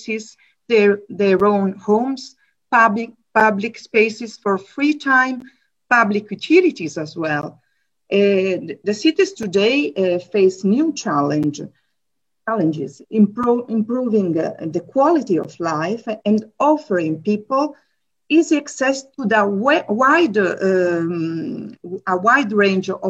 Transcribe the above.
their, their own homes, public public spaces for free time, public utilities as well. the cities today uh, face new challenge, challenges, impro improving uh, the quality of life and offering people easy access to the wide, um, a wide range of